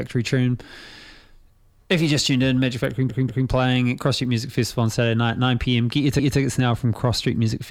Factory tune. If you just tuned in, Magic Factory playing at Cross Street Music Festival on Saturday night, 9 pm. Get your tickets now from